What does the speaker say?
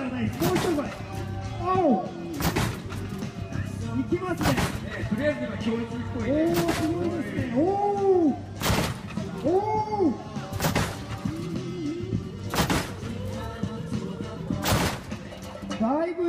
らないもう一回おおいきますね、とりあえず今強烈っぽい、おおすごいですねおおおおだいぶ